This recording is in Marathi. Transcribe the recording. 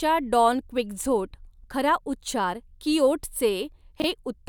डॉन क्विक्झोट खरा उच्चार किओट चे हे